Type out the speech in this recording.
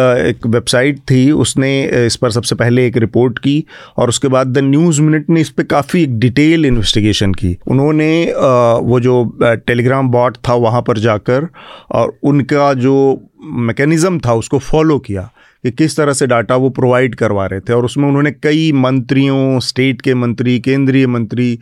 एक वेबसाइट थी उसने इस पर सबसे पहले एक रिपोर्ट की और उसके बाद द न्यूज़ मिनट ने इस पर काफ़ी एक डिटेल इन्वेस्टिगेशन की उन्होंने वो जो टेलीग्राम बॉट था वहाँ पर जाकर और उनका जो मैकेनिज़्म था उसको फॉलो किया कि किस तरह से डाटा वो प्रोवाइड करवा रहे थे और उसमें उन्होंने कई मंत्रियों स्टेट के मंत्री केंद्रीय मंत्री